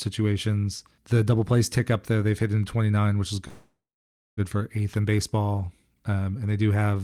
situations. The double plays tick up though; they've hit in 29, which is good for eighth in baseball. Um, and they do have